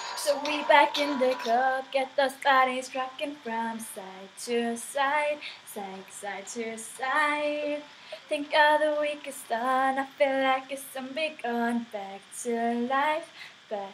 So we back in the club, get those bodies rocking from side to side, side, side to side. Think of the week is done. I feel like it's some big on. Back to life, back,